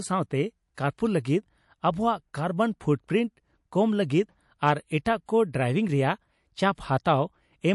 ᱥᱟᱶᱛᱮ ᱠᱟᱨᱯᱩᱞ ᱞᱟᱹᱜᱤᱫ, ᱟᱵᱚᱣᱟᱜ ᱠᱟᱨᱵᱚᱱ ᱯᱷᱩᱴᱯᱨᱤᱱᱴ ᱠᱚᱢ ᱞᱟᱹᱜᱤᱫ ᱟᱨ ᱮᱴᱟᱜ ᱠᱚ ᱰᱨᱟᱭᱵᱷᱤᱝ ᱨᱮᱭᱟᱜ ᱪᱟᱯ ᱦᱟᱛᱟᱣ